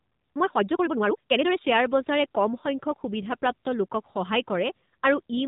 মই সহ্য কৰিব নোৱাৰো কেনেদৰে শ্বেয়াৰ বজাৰে কম সংখ্যক সুবিধাপ্ৰাপ্ত লোকক সহায় কৰে আৰু ই